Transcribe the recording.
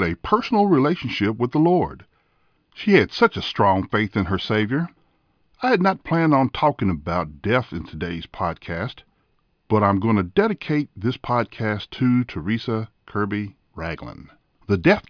a personal relationship with the Lord. She had such a strong faith in her Savior. I had not planned on talking about death in today's podcast, but I'm going to dedicate this podcast to Teresa Kirby Ragland. The death